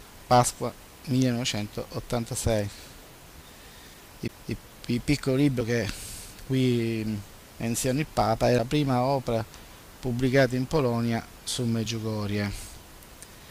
Pasqua 1986. Il, il piccolo libro che qui menziona il Papa era la prima opera pubblicata in Polonia su Meggiugorie